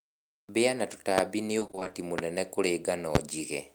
Mbĩa na tũtambi nĩũgwati mũnene kũrĩ ngano njige.